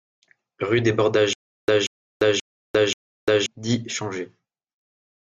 Rue des Bordagers, dix Changé